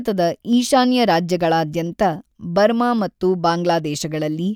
ಈಶಾನ್ಯ ರಾಜ್ಯಗಳಾದ್ಯಂತ, ಬರ್ಮಾ ಮತ್ತು ಬಾಂಗ್ಲಾದೇಶಗಳಲ್ಲಿ